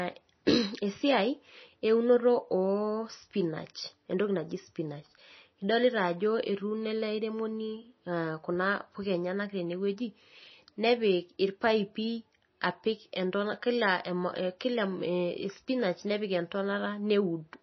esiai eunoto oo spinach. Entoki naji spinach. Adolita ajo etuuno ele airemoni kuna puka enyanak teneoji nepik ilpaipi apik kila esipinach nepik entonata neud